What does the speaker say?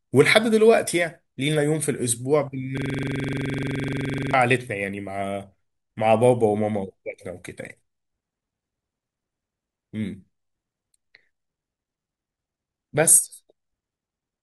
ولحد دلوقتي يعني لينا يوم في الاسبوع بن- عيلتنا يعني مع مع بابا وماما واخواتنا وكده يعني امم بس